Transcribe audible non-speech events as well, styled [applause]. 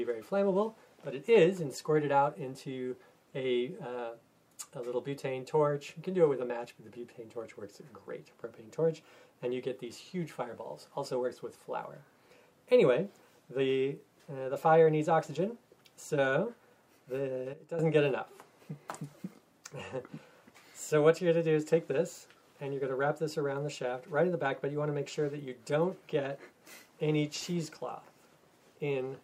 very flammable, but it is, and squirt it out into a uh, a little butane torch. You can do it with a match, but the butane torch works great, propane torch, and you get these huge fireballs. Also works with flour. Anyway, the, uh, the fire needs oxygen, so the, it doesn't get enough. [laughs] so what you're going to do is take this, and you're going to wrap this around the shaft right in the back, but you want to make sure that you don't get any cheesecloth in